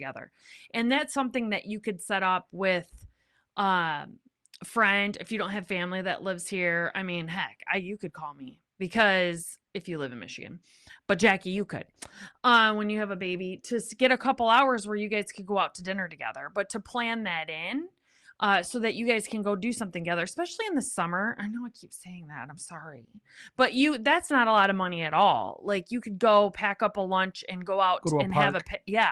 together? And that's something that you could set up with um, friend, if you don't have family that lives here, I mean, heck, I, you could call me because if you live in Michigan, but Jackie, you could, uh, when you have a baby, to get a couple hours where you guys could go out to dinner together, but to plan that in. Uh, so that you guys can go do something together, especially in the summer. I know I keep saying that. I'm sorry, but you—that's not a lot of money at all. Like you could go pack up a lunch and go out go and have a yeah